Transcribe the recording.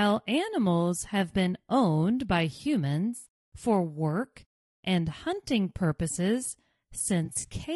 animals have been owned by humans for work and hunting purposes since